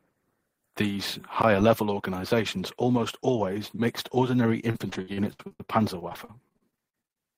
These higher-level organizations almost always mixed ordinary infantry units with the "Panzerwaffe".